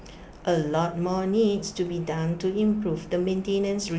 A lot more needs to be done to improve the maintenance